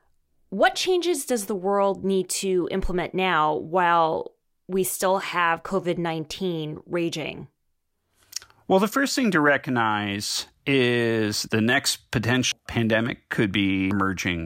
What changes does the world need to implement now while we still have COVID 19 raging? Well, the first thing to recognize is the next potential pandemic could be emerging